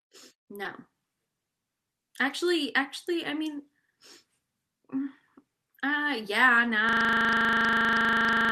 No. Actually, actually, I mean, uh, yeah, now,